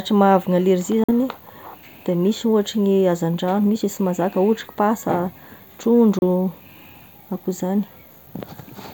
mahavoa gny alerzia zagny, de misy ohatry ny hazandrano, de misy ny sy mahazaka ohatry ny pasa, trondro akoa zany.